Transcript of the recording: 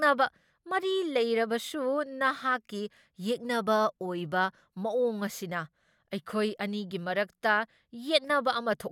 ꯅꯛꯅꯕ ꯃꯔꯤ ꯂꯩꯔꯕꯁꯨ ꯅꯍꯥꯛꯀꯤ ꯌꯦꯛꯅꯕ ꯑꯣꯏꯕ ꯃꯑꯣꯡ ꯑꯁꯤꯅ ꯑꯩꯈꯣꯏ ꯑꯅꯤꯒꯤ ꯃꯔꯛꯇ ꯌꯦꯠꯅꯕ ꯑꯃ